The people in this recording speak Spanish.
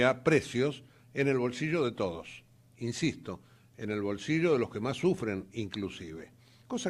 vía precios en el bolsillo de todos, insisto, en el bolsillo de los que más sufren inclusive, cosa